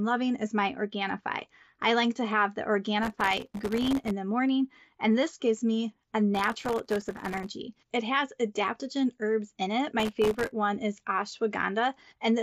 loving is my Organifi. I like to have the Organifi green in the morning, and this gives me a natural dose of energy. It has adaptogen herbs in it. My favorite one is ashwagandha, and